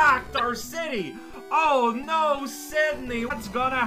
attacked our city! Oh no, Sydney, what's gonna